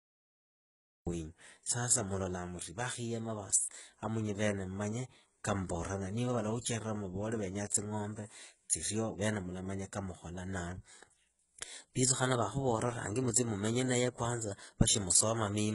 wenyu. sasa mulolaa uri, vaakhiyama vakhavuchira vavole venyaa tsing'ombe tsirio vene mulamanya ka mukhola na vitsukhana vakhuvola rangi mutsi mumenye naye kwanza vashimusoma mima,